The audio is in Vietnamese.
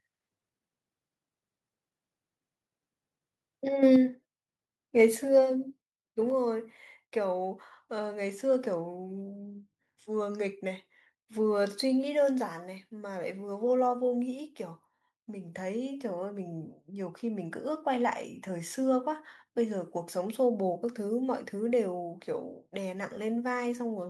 Ừ. ngày xưa đúng rồi kiểu ờ, ngày xưa kiểu vừa nghịch này vừa suy nghĩ đơn giản này mà lại vừa vô lo vô nghĩ kiểu mình thấy trời ơi mình nhiều khi mình cứ ước quay lại thời xưa quá bây giờ cuộc sống xô bồ các thứ mọi thứ đều kiểu đè nặng lên vai xong rồi